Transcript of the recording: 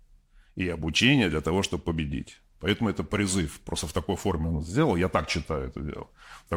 и обучения для того, чтобы победить. Поэтому это призыв. Просто в такой форме он сделал. Я так читаю это дело. В